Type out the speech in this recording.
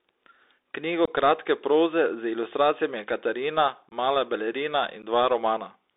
Knjigo kratke proze z ilustracijami Katarina, mala balerina in dva romana.